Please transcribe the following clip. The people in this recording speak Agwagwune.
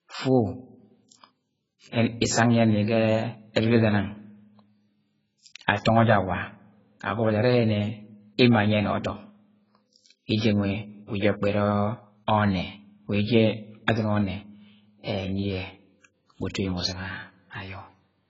fu-o yẹnẹ isang yẹ ni ga ẹdudu yẹ ẹdanang atọngọ je awa agọbọ jẹarẹ yẹnẹ emo anyi yẹ ni ọdọm eje nwẹ wa eje ekpere ọnnẹ wa eje adọn ọnnẹ ẹnyiẹ ga utu eyeng ọzẹng ayọ.